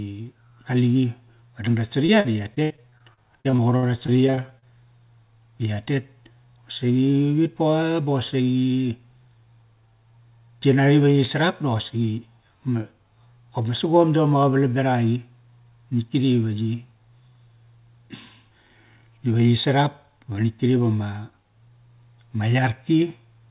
yi qaliqi, dang dat sariyar di yatet. Tote ma qarot at sariyar. I yatet, qosiqi vavit pa ba qosaqi yi nam ve yi sarap di qosaqi ma kop ma sagom yom ma qavalam beraqaqi. Nitk kri ve yi ive yi sarap, ba nitk kri vama ma yarki.